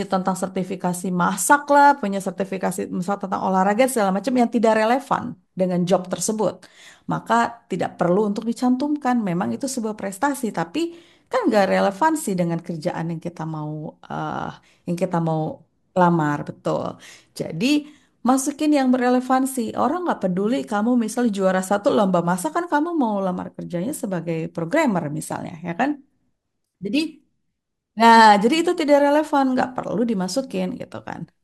tentang sertifikasi masak lah, punya sertifikasi misalnya tentang olahraga segala macam yang tidak relevan dengan job tersebut. Maka tidak perlu untuk dicantumkan. Memang itu sebuah prestasi, tapi kan nggak relevansi dengan kerjaan yang kita mau eh, yang kita mau lamar, betul. Jadi Masukin yang berelevansi. Orang nggak peduli kamu misal juara satu lomba masak kan kamu mau lamar kerjanya sebagai programmer misalnya, ya kan? Jadi, nah jadi itu tidak relevan, nggak perlu dimasukin gitu kan.